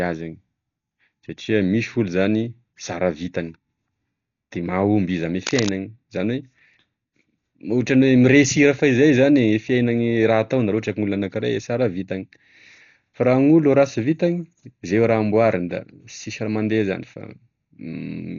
satria misy olo zany sara vintany de mahomby izy ame fiainany zany hoe m- ohatrany oe mireusira fezay zagne fiainagne raha ataony raha ohatry olo anakiray sara vitany fa raha gn'olo e rasy vitany ze raha amboariny da sisy raha mandeha zany fa